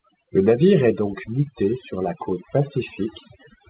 Le navire est donc muté sur la côte Pacifique